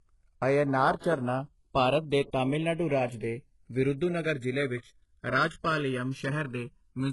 ਅਯਨਾਰ ਝਰਨਾ ਭਾਰਤ ਦੇ ਤਾਮਿਲਨਾਡੂ ਰਾਜ ਦੇ ਵਿਰੁਧੁਨਗਰ ਜ਼ਿਲ੍ਹੇ ਵਿੱਚ ਰਾਜਪਾਲਯਮ ਸ਼ਹਿਰ ਦੇ